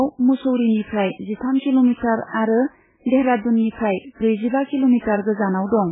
मुसौरीनिफ्राय जिथाम किल'मिटार आरो देहरादूननिफ्राय ब्रैजिबा किल'मिटार गोजानाव दं।